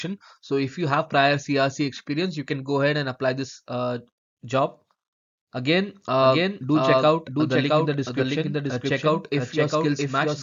So if you have prior CRC experience you can go ahead and apply this uh, job. Again uh, do check out uh, the link in the description. Uh, check out if your skills match